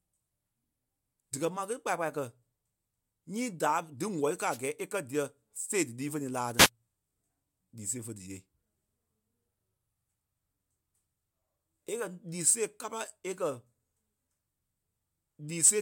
díkɛ mákiti kpaya kpaya kɛ̀ nyii daâ- dí ŋ̀wɛli kɛ a gɛ́ɛ é kɛ́ dîɛ sêe dílii fé niî laa ni, lii sêe fé díyêei. Èei kɛ̀- lii sêe kâpa- èei kɛ̀ lii sêe